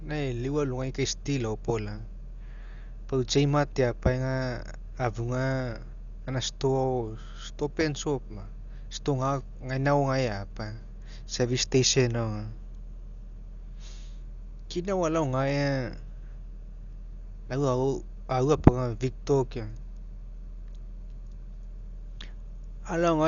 lau e'eleuai alogai kai still laopolaga aga pau j- mart eapae afugai aga gaina store ao stop and shop o store gaina ao gae eapa lau au apaoga victor keoma alao